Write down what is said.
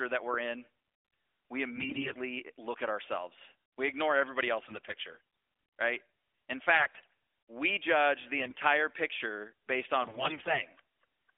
that we're in, we immediately look at ourselves. We ignore everybody else in the picture, right? In fact, we judge the entire picture based on one thing